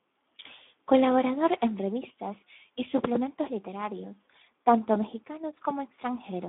Colaborador en revistas y suplementos literarios tanto mexicanos como extranjeros.